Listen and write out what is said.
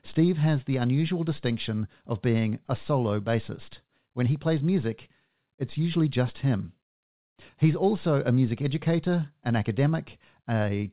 Steve has the unusual distinction of being a solo bassist. When he plays music, it's usually just him. He's also a music educator, an academic, a